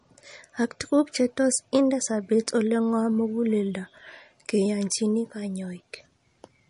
Ak tuguk che tos inde sobet ole ng'om mug'uleldo keyanchini kanyoik